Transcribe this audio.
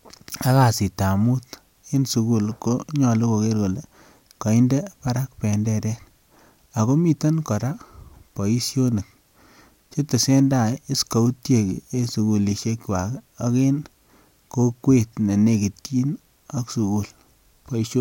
akasit ab mut en sukul konyalu Koger Kole kaide Barak benderet akomiten koraa Baishonik chetesetai scoutiek en sugulishek chwak AK en kokwet nenekityin AK sukul ,baishonik